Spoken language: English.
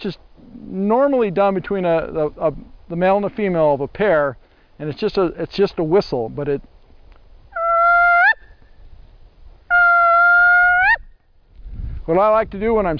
is normally done between a, a, a, the male and the female of a pair, and it's just a it's just a whistle, but it What I like to do when I'm